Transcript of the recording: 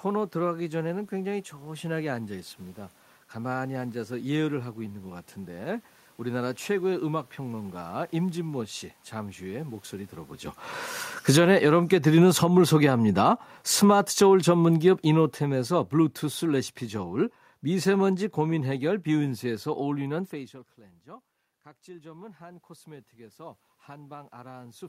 코너 들어가기 전에는 굉장히 조신하게 앉아 있습니다. 가만히 앉아서 예열을 하고 있는 것 같은데 우리나라 최고의 음악 평론가 임진모 씨 잠시 후에 목소리 들어보죠. 그 전에 여러분께 드리는 선물 소개합니다. 스마트 저울 전문 기업 이노템에서 블루투스 레시피 저울 미세먼지 고민 해결 비운스에서 올리는 페이셜 클렌저, 각질 전문 한 코스메틱에서 한방 아라한수 필링